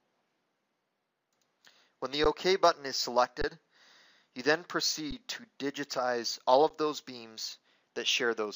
When the OK button is selected, you then proceed to digitize all of those beams that share those